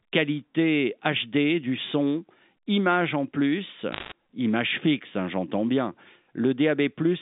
qualité HD du son, image en plus, image fixe, hein, j'entends bien. Le DAB+